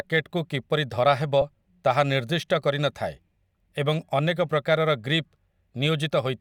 ରାକେଟ୍‌କୁ କିପରି ଧରାହେବ ତାହା ନିର୍ଦ୍ଦିଷ୍ଟ କରି ନଥାଏ ଏବଂ ଅନେକ ପ୍ରକାରର ଗ୍ରିପ୍ ନିୟୋଜିତ